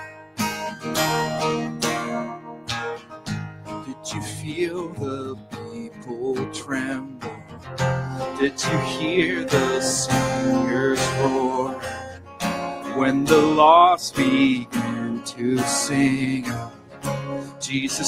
Jesus